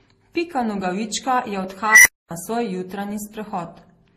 Pika Nogavička je odhajala na svoj jutranji sprehod.